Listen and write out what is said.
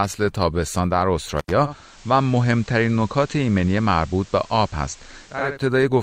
فصل تابستان در استرالیا و مهمترین نکات ایمنی مربوط به آب هست در ابتدای